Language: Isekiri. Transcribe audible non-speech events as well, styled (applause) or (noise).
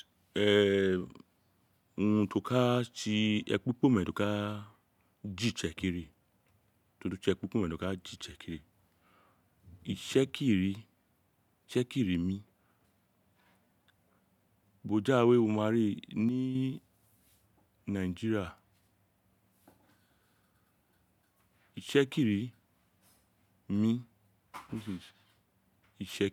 urun ti o ka tsi ekpi kpome ti o ka ju itsekiri to tsi ekpikpene ti o ka ji itsekiri itse kiri mi boja we wo a ri ni nayira itse kiri mi (unintelligible)